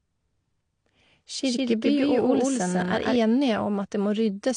Kirkeby og Olsen er enige om at det må ryddes